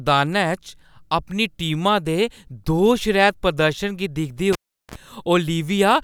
मदानै च अपनी टीमा दे दोश रैह्‌त प्रदर्शन गी दिखदे ओलिविया